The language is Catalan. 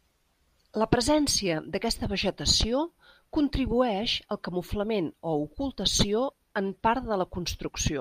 La presència d'aquesta vegetació contribueix al camuflament o ocultació en part de la construcció.